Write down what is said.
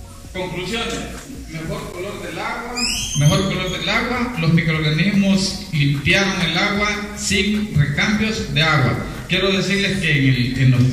Conclusiones. Mejor color del agua. Mejor color del agua. Los microorganismos limpiaron el agua sin recambios de agua. Quiero decirles que en los